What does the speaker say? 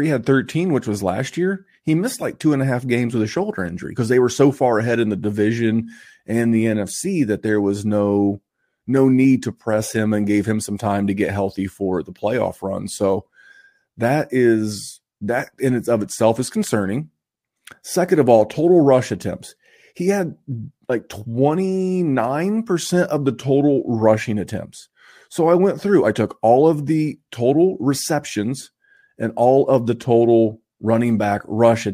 he had 13, which was last year, he missed like two and a half games with a shoulder injury because they were so far ahead in the division and the NFC that there was no no need to press him and gave him some time to get healthy for the playoff run. So that is that in its of itself is concerning. Second of all, total rush attempts. He had like 29% of the total rushing attempts. So I went through, I took all of the total receptions and all of the total running back rush